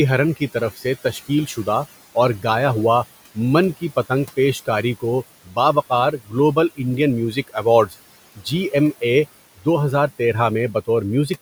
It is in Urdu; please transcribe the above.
ہرن کی طرف سے تشکیل شدہ اور گایا ہوا من کی پتنگ پیش کاری کو باوقار global Indian music awards, G M A دو ہزار تیرہ میں بطور میوزک